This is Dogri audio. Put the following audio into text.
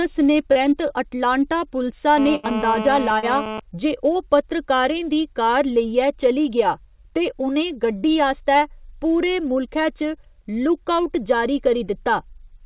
नस्सने परैंत्त अटलांटा पुलसा ने अंदाजा लाया जे ओह् पत्रकारें दी कार लेइयै चली गेआ ते उ'नें गड्डी आस्तै पूरे मुल्खै च 'लुक आउट' जारी करी दित्ता।